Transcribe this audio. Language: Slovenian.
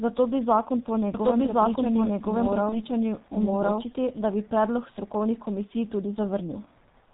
Zato bi zakon po njegovem prepričanju moral omogočiti, da bi predlog strokovnih komisij tudi zavrnil.